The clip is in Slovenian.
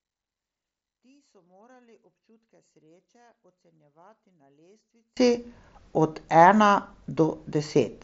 Ti so morali občutke sreče ocenjevati na lestvici od ena do deset.